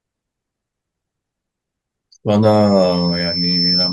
وانا يعني لما